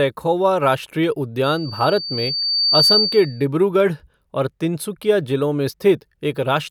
सैखोवा राष्ट्रीय उद्यान भारत में असम के डिब्रूगढ़ और तिनसुकिया जिलों में स्थित एक राष्ट्रीय